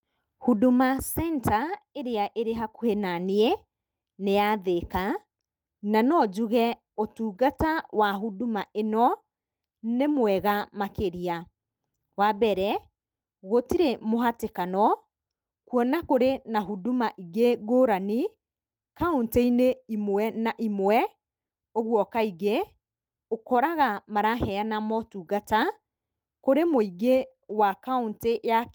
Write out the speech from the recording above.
Huduma center ĩrĩa ĩrĩ hakuhĩ naniĩ nĩ ya Thĩka, na nonjuge ũtungata wa huduma ĩno nĩ mwega makĩria. Wa mbere, gĩtirĩ na mũhatĩkano kuona kũrĩ na huduma ingĩ ngũrani kauntĩ-inĩ imwe na imwe, ũguo kaingĩ ũkoraga maraheana motungata kũrĩ mũingĩ wa kauntĩ ya